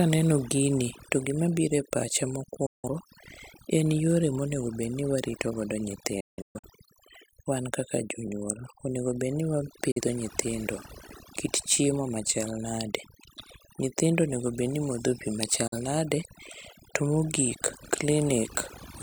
Kaneno gini to gimabiro e pacha mokwongo en yore monegobedni waritogodo nyithindwa wan kaka jonyuol onego bedni wapidho nyithindo kit chiemo machal nadi, nyithindo onego bedni modho pi machal nadi to mogik klinik